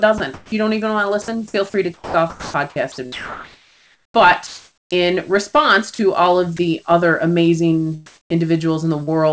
doesn't. If you don't even want to listen, feel free to click off this podcast and move on. But in response to all of the other amazing individuals in the world